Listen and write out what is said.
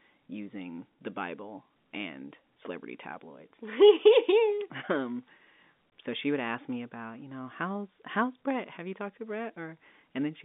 using the Bible and celebrity tabloids. um, so she would ask me about, you know, how's how's Brett? Have you talked to Brett? Or and then she'd